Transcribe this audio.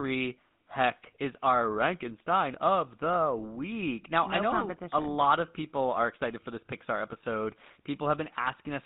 Marie Heck is our Rankenstein of the week. Now, no I know a lot of people are excited for this Pixar episode. People have been asking us